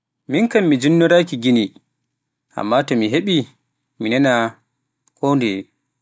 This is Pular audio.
miin kam mi jinnoraaki Gine ammaa to mi heɓii mi nana koo ndeye.